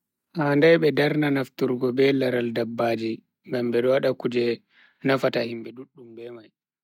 Handai be darna nafturgo be laral dabbaji, ngam bedo wada kuje nafata himbe duddum be mai.